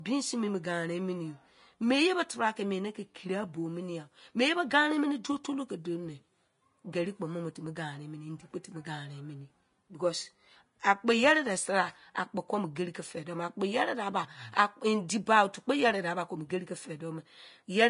beans mien mi ganren miene ye me iye bo tebra ke mien ne ke kiri abo me ni yan? Me iye bo ganren mene do tolu ke do ne, gerri kpo momotimi ganre mene ye, indi kpo timi ganren because akpo yere de seria akpo komu gerri ke fe do mene akpo yere de ba, indi ba otu kpo yere de da akpo komu gerri kefe do mene, yere